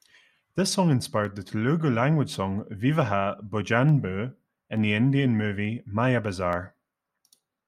This song inspired the Telugu language song "Vivaha Bojanambu" in the Indian movie "Mayabazar.